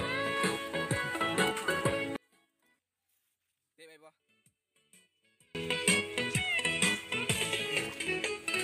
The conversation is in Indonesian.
Dek baik bawah.